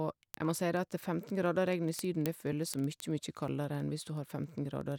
jeg må si det at femten grader og regn i Syden det føles som mye, mye kaldere enn hvis du har femten grader